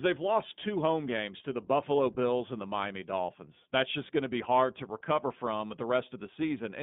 they've lost two home games to the Buffalo Bills and the Miami Dolphins. That's just going to be hard to recover from the rest of the season. And